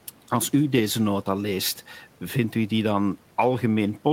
als u deze nota leest, vindt u die dan algemeen